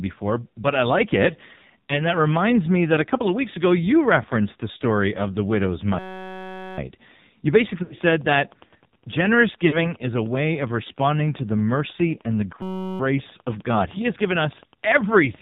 before, but I like it. And that reminds me that a couple of weeks ago, you referenced the story of the widow's mite. You basically said that generous giving is a way of responding to the mercy and the grace of God. He has given us everything. He has given